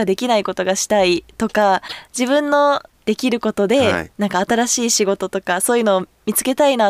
できないことがしたいとか自分のできることで、はい、なんか新しい仕事とかそういうのを見つけたいな